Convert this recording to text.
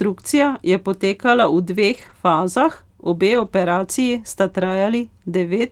rekonstrukcija je potekala v dveh fazah, obe operaciji sta trajali devet